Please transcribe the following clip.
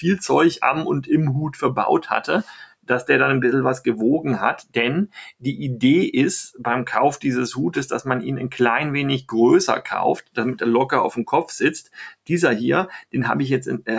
viel Zeug am und im Hut verbaut hatte, dass der dann ein bisschen was gewogen hat. Denn die Idee ist beim Kauf dieses Hutes, dass man ihn ein klein wenig größer kauft, damit er locker auf dem Kopf sitzt, dieser hier, den habe ich, jetzt, äh,